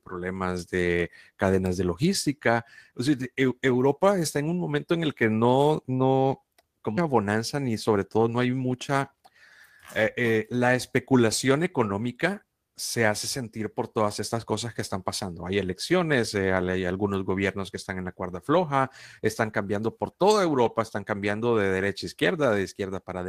problemas de cadenas de logística. E, Europa está en un momento en el que no, no, bonanza ni sobre todo no hay mucha... Eh, la especulación económica se hace sentir por todas estas cosas que están pasando. Hay elecciones, eh, hay algunos gobiernos que están en la cuerda floja, están cambiando por toda Europa, están cambiando de derecha a izquierda, de izquierda para